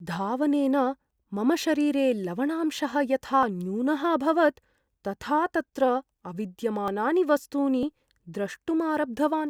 धावनेन मम शरीरे लवणांशः यथा न्यूनः अभवत्, तथा तत्र अविद्यमानानि वस्तूनि द्रष्टुम् आरब्धवान्।